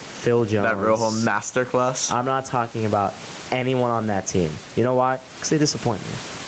Phil Jones. That Rojo masterclass. I'm not talking about anyone on that team. You know why? Because they disappoint me.